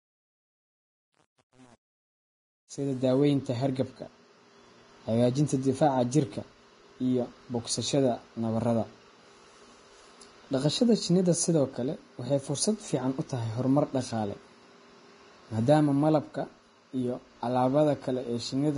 oo leh faa’iidooyin caafimaad sida daweynta hargabka, hagaajinta difaaca jirka, iyo bogsashada nabarrada. Dhaqashada shinida sidoo kale waxay fursad fiican u tahay horumar dhaqaale, maadaama malabka iyo alaabada kale ee shinida